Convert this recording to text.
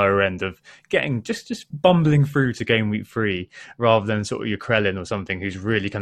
lower end of getting just just bumbling through to game week three, rather than sort of your Krellin or something who's really kind